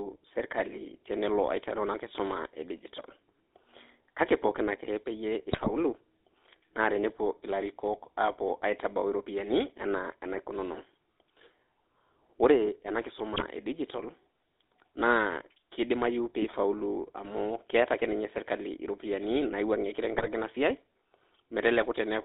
serkali tenelo aiteru ina kisuma naa e digitol, kake pookin ake peiye eifaulu naa tenepuo ilarikok apuo aitabau iropiani anaa enaikununo. Ore ena kisuma e dijitol naa keidimayu pee eifaulu amu keeta ake iyie serkali iropiani naiwangie tenkara ake ina siai, meteleku